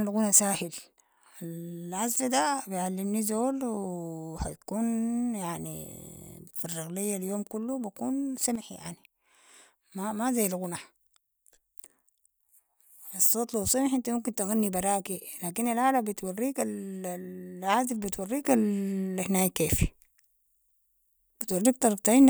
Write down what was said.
الغنى ساهل، العزف ده بعلمني زول و حيكون يعني بتفرغ لي اليوم كلو بكون سمح يعني، ما ما زي الغنى، الصوت لو سمح انتي ممكن تغني براكي، لكن الالة بتوريك عزف بتوريك هناي كيف، بتوريك طريقة انك